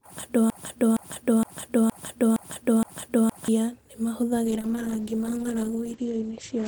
Andũ Iria nĩ mahũthagĩra marangi ma ng'aragu irio-inĩ ciao